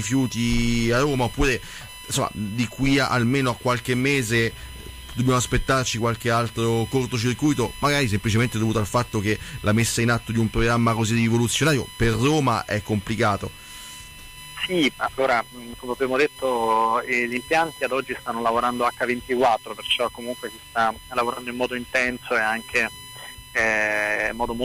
rifiuti a Roma oppure insomma, di qui a, almeno a qualche mese dobbiamo aspettarci qualche altro cortocircuito, magari semplicemente dovuto al fatto che la messa in atto di un programma così rivoluzionario per Roma è complicato? Sì, allora come abbiamo detto eh, gli impianti ad oggi stanno lavorando H24, perciò comunque si sta lavorando in modo intenso e anche eh, in modo